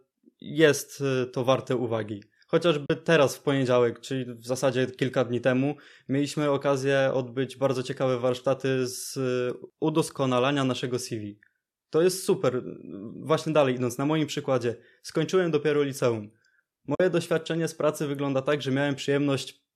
jest y, to warte uwagi. Chociażby teraz w poniedziałek, czyli w zasadzie kilka dni temu, mieliśmy okazję odbyć bardzo ciekawe warsztaty z e, udoskonalania naszego CV. To jest super. Właśnie dalej idąc, na moim przykładzie, skończyłem dopiero liceum. Moje doświadczenie z pracy wygląda tak, że miałem przyjemność,